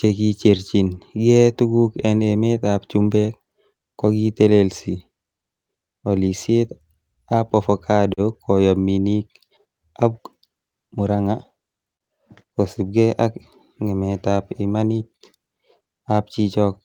che kicherchin gee tuguk en emetab chumbek, kokitelelsi olisietab avocado koyob minik ab Murang'a, kosiibge ak ngemetab imanit ab chichok